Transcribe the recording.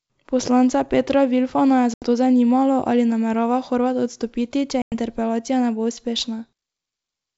Poslanca Petra Vilfana je zato zanimalo, ali namerava Horvat odstopiti, če interpelacija ne bo uspešna.